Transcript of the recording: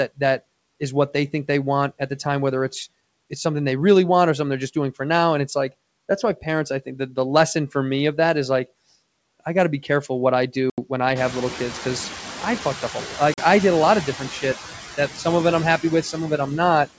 that that is what they think they want at the time, whether it's it's something they really want or something they're just doing for now. And it's like that's why parents. I think that the lesson for me of that is like I got to be careful what I do when I have little kids because I fucked up a like I did a lot of different shit that some of it I'm happy with, some of it I'm not.